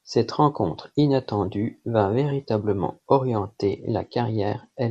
Cette rencontre inattendue va véritablement orienter la carrière et